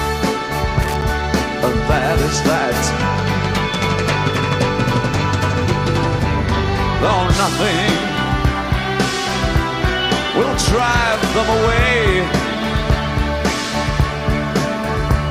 and that is that. Though nothing will drive them away.